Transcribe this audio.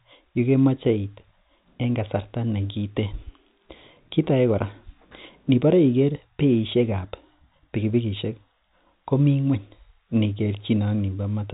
yukemoche iit en kasarta ne kiten. Kit age kora inebore iker beisiekab pikipikisiek ko mi ng'uany inikerchine ak nimbo